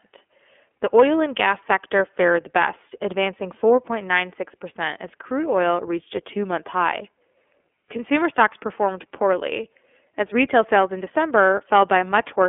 The oil and gas sector fared the best, advancing 4.96% as crude oil reached a 2-month high. Consumer stocks performed poorly, as retail sales in December fell by much worse